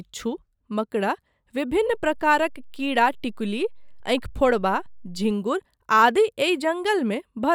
बिच्छू, मकड़ा, विभिन्न प्रकारक कीड़ा टिकुली, अंखिफोड़वा, झिंगुर आदि एहि जङ्गलमे